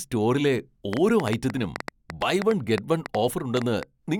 സ്റ്റോറിലെ ഓരോ ഐറ്റത്തിനും buy one get one offer ഉണ്ടെന്ന്